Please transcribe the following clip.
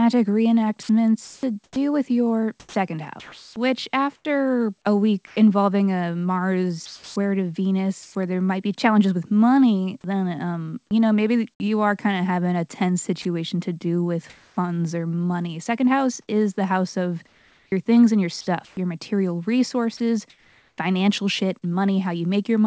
reenactments to do with your second house, which, after a week involving a Mars square to Venus where there might be challenges with money, then, um, you know, maybe you are kind of having a tense situation to do with funds or money. Second house is the house of your things and your stuff, your material resources, financial shit, money, how you make your